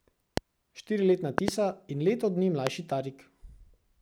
Štiriletna Tisa in leto dni mlajši Tarik.